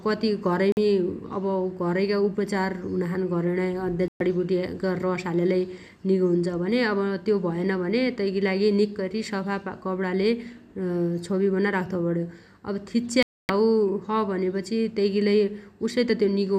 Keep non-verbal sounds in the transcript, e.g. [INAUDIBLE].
कति घरैमी [HESITATION] घरगा उपचार हुनाछन् घरणाइ अद्दे जडिबुटीगा रस हालेलै निगो हुन्छ भने अब त्यो भयइन भने तैगी लागि निक्कैरी सफा पा कपडाले छोपिबन राख्तुपण्यो । अब थिच्च्या घाउ छ भनेपछि तैगी लै उस्सै त त्यो निगो